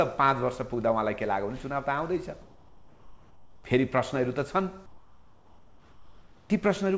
पाँच वर्ष पुग्दा उहाँलाई के लाग्यो भने चुनाव त आउँदैछ फेरि प्रश्नहरू त छन् ती प्रश्नहरू